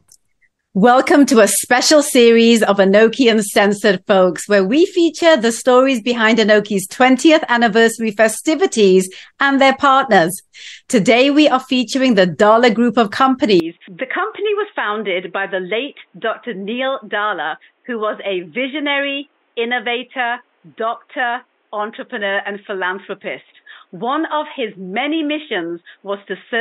Welcome to a special series of Anokhi Uncensored, folks, where we feature the stories behind Anokhi's 20th anniversary festivities and their partners. Today, we are featuring the Dhalla Group of Companies. The company was founded by the late Dr. Neil Dhalla, who was a visionary, innovator, doctor, entrepreneur and philanthropist. One of his many missions was to serve